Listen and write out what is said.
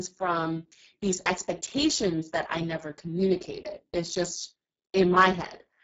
from these expectations that I never communicated. It's just in my head.